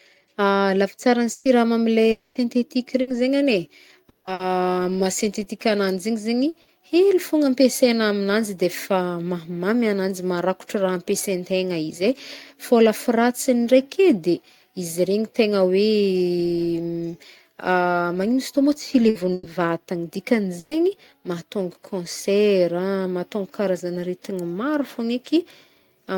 Lafy tsaran'ny siramamy leha sentetik regny zegny agne, ama sentetikananjy zegny agne, hely fôgna ampesegna amignanjy de fa mahamamy agnanjy maharakotry raha ampesentegna izeh. Fô lafy ratsiny ndraiky edy, iz regny tegna hoe magnigno izy te mo? Tsy levon'ny vatagna, dikanzegny, mahatônga cancer an, mahatônga karazana aretina maro fôgna eky